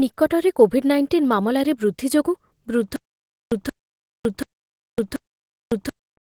ନିକଟରେ covid nineteen ମାମଲାରେ ବୃଦ୍ଧି ଯୋଗୁଁ